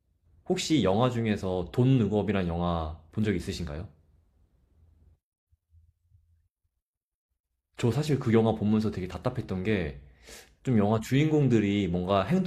혹시 영화 중에서 돈 룩업이란 영화 본 적 있으신가요? 저 사실 그 영화 보면서 되게 답답했던 게 좀 영화 주인공들이 뭔가 행동을